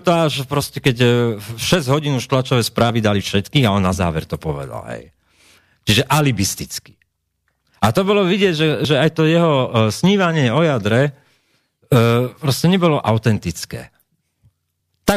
to až proste, keď e, v 6 hodín už tlačové správy dali všetkých a on na záver to povedal. Hej. Čiže alibisticky. A to bolo vidieť, že, že aj to jeho e, snívanie o jadre e, proste nebolo autentické. Tak